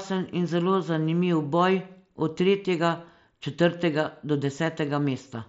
in zelo zanimiv boj od tretjega, četrtega do desetega mesta.